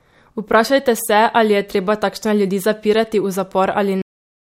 Vprašajte se, ali je treba takšne ljudi zapirati v zapor ali